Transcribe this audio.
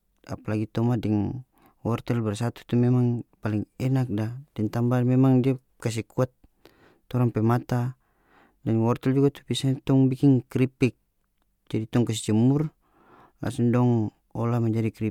apalagi tomat deng wortel bersatu tu memang paling enak da deng tamba memang dia kase kuat torang pe mata deng wortel juga tu biasanya tong bikin kripik jadi tong kase jemur langsung dong ola menjadi